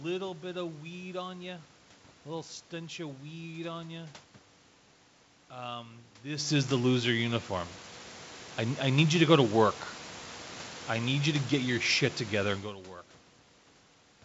little bit of weed on you, a little stench of weed on you um, this is the loser uniform. I, I need you to go to work. I need you to get your shit together and go to work.